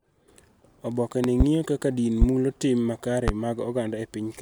Oboke ni ng�iyo kaka din mulo tim makare mag oganda e piny